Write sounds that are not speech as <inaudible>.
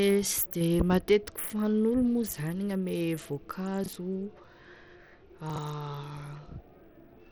sy de matetiky fihoanin'olo moa zany gn'ame voankazo a <hesitation>